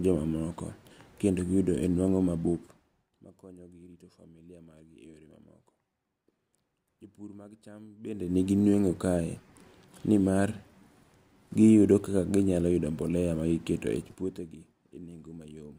jomamoko kendo giyudo nwang'o mabup makonyo gi e rito famlia mag gi e yore mamoko. Jopur mag cham bende nigi nueng'o kae ni mar giyudo kaka ginyalo yudo mbolea ma gikete e puothe gi e neng'o mayom.